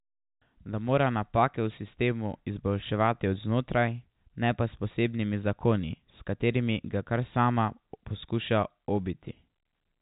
Da mora napake v sistemu izboljševati od znotraj, ne pa s posebnimi zakoni, s katerimi ga kar sama poskuša obiti.